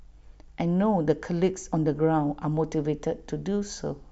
I know the colleagues on the ground are motivated to do so